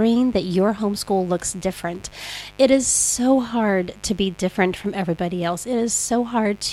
that your homeschool looks different. It is so hard to be different from everybody else. It is so hard